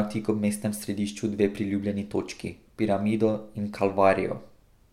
tik ob mestnem središču dve priljubljeni točki, Piramido in Kalvarijo.